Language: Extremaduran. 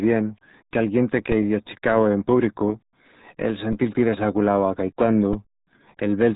bien, qu'alguién te quei achicau en púbricu, el sentil-ti desaculau a caiquandu, el vel